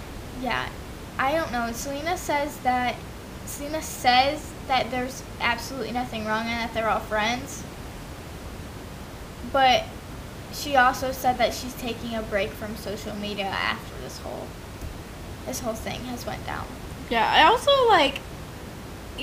yeah, I don't know. Selena says that Selena says that there's absolutely nothing wrong and that they're all friends, but she also said that she's taking a break from social media after this whole this whole thing has went down. Yeah, I also like